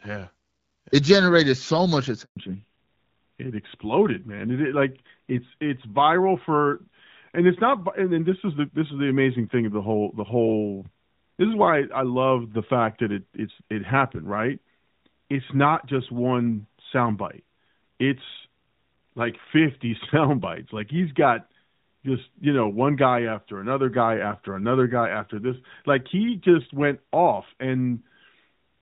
yeah it generated so much attention it exploded, man. It, it, like it's it's viral for, and it's not. And, this is the this is the amazing thing of the whole the whole. This is why I love the fact that it it's it happened right. It's not just one soundbite. It's like fifty sound bites. Like he's got just you know one guy after another guy after another guy after this. Like he just went off and